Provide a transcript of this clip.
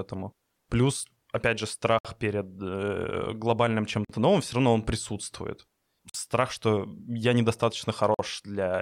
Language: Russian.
этому. Плюс опять же, страх перед э, глобальным чем-то новым, все равно он присутствует. Страх, что я недостаточно хорош для